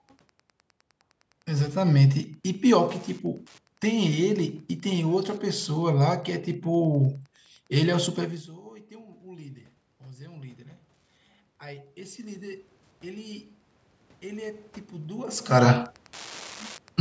exatamente. E pior que, tipo, tem ele e tem outra pessoa lá que é, tipo, ele é o supervisor e tem um, o líder, vamos dizer, um líder, né? Aí, esse líder, ele, ele é, tipo, duas caras.